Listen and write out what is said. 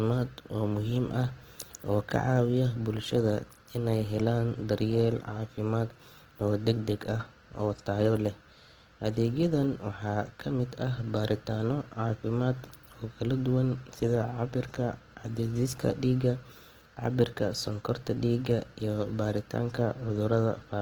oo muhiim ah oo ka caawiya bulshada inay helaan daryeel caafimaad oo degdeg ah oo tayo leh. Adeegyadan waxaa ka mid ah baaritaanno caafimaad oo kala duwan sida cabbirka cadaadiska dhiigga, cabbirka sonkorta dhiigga, iyo baaritaanka cudurrada